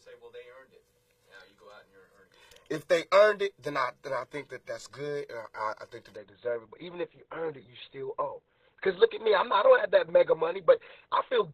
say, well, they earned it. Now you go out and you're earning If they earned it, then I, then I think that that's good and I, I think that they deserve it. But even if you earned it, you still owe. Because look at me, I'm not, I don't have that mega money, but I feel